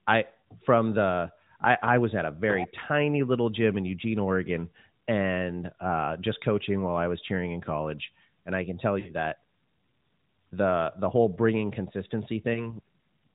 I from the I, I was at a very oh. tiny little gym in Eugene, Oregon, and uh, just coaching while I was cheering in college. And I can tell that the the whole bringing consistency thing.